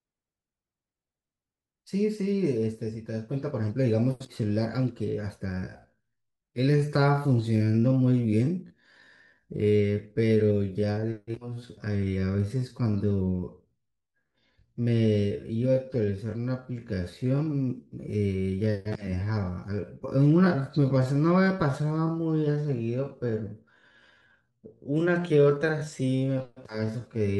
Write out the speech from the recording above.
Sí, sí, este, si te das cuenta, por ejemplo, digamos, mi celular, aunque hasta él estaba funcionando muy bien, eh, pero ya, digamos, eh, a veces cuando me iba a actualizar una aplicación, eh, ya me dejaba. Al- en Una, me pasa- no me pasaba muy a seguido, pero una que otra sí me pasa eso que